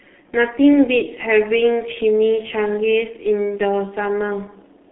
nothing beats having Chimichangas in the summer